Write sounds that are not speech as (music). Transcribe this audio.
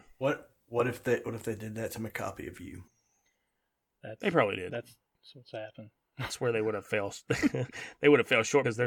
What what if they What if they did that to make copy of you? That's, they probably did. That's, that's what's happened. That's where they would have failed. (laughs) they would have failed short because there's